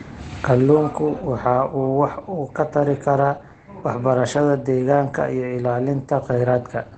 Kalluunku waxa uu wax ka tari karaa waxbarashada deegaanka iyo ilaalinta kheyraadka.